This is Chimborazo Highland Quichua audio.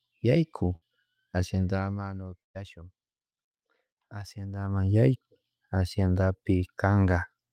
yayku haciendamon upiashun haciendaman yay haciendapi kanka